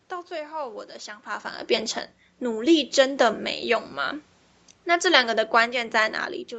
到最后我的想法反而变成努力真的没用吗？那这两个的关键在哪里？就